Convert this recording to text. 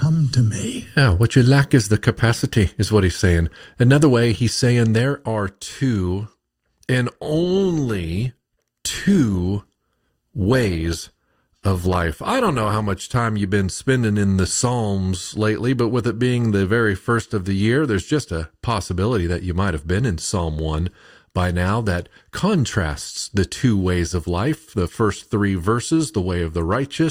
come to me. Yeah, what you lack is the capacity, is what he's saying. Another way, he's saying there are two and only two ways of life. I don't know how much time you've been spending in the Psalms lately, but with it being the very first of the year, there's just a possibility that you might have been in Psalm 1 by now that contrasts the two ways of life. The first three verses, the way of the righteous,